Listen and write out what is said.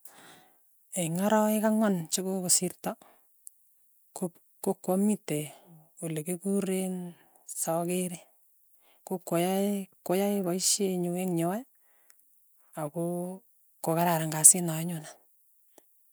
Eng' arawek ang'wan chokokosirto, ko- kokwamite ole kikureen sakeri, kokwayae kwayae paishe nyu eng' yoe, ako kokararan kasii na yae eng' yuno.